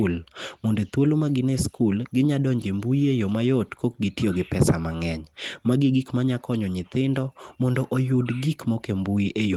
Mondo e thuolo ma gin e skul, ginyadonjo e mbui eyo mayot kok gitiyo gi pesa mang'eny. Magi gik manyakonyo nyithindo, mondo oyud gik moko e mbui e